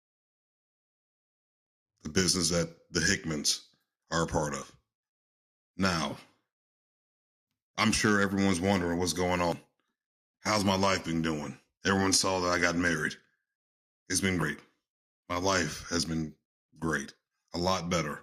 The business that the Hickmans are a part of. Now, I'm sure everyone's wondering what's going on. How's my life been doing? Everyone saw that I got married. It's been great. My life has been great, a lot better.